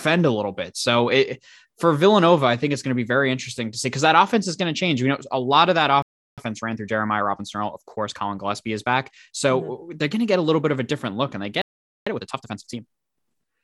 defend a little bit. So it, for Villanova, I think it's going to be very interesting to see because that offense is going to change. We know a lot of that offense ran through Jeremiah Robinson Earl. Of course, Colin Gillespie is back. So mm-hmm. they're going to get a little bit of a different look, and they get it with a tough defensive team